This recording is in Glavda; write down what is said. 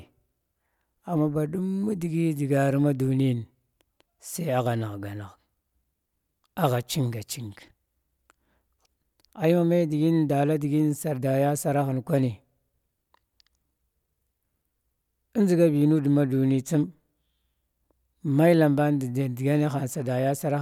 ah badm digi dʒigar ma duniyin sai anuhaga nuhga a chinga chinga, ai ma mai dala digin sada ya sarahni kwani dʒgabi nyd ma duni kwaani, tsm digin me lamban digin sarda yasarahna